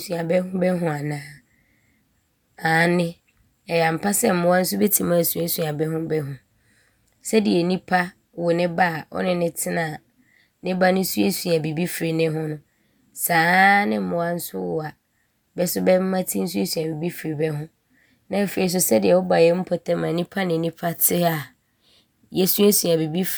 bɛ ho anaa? Aane, ɔyɛ ampa sɛ, mmoa nso bɛtim aasuasua bɛ ho. Sɛdeɛ nnipa wo ne ba a ɔne no tena a ne ba no suasua bibi firi ne ho no, saa ne mmoa nso wo a bɛ so bɛ mma tim suasua bibi firi bɛ ho. Ne afei nso, sɛdeɛ woba yɛ mpɔtam a, nnipa ne nnipa te a, yɛsuasua bibi